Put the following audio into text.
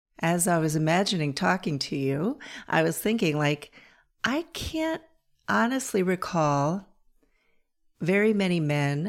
As I was imagining talking to you, I was thinking, like, I can't honestly recall very many men